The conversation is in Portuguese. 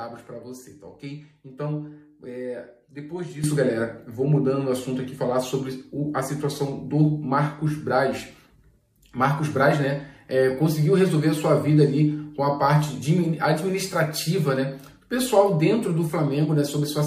Brabos para você, tá ok? Então, é, depois disso, galera, vou mudando o assunto aqui falar sobre o, a situação do Marcos Braz. Marcos Braz, né, é, conseguiu resolver a sua vida ali com a parte de, administrativa, né, pessoal dentro do Flamengo, né, sobre sua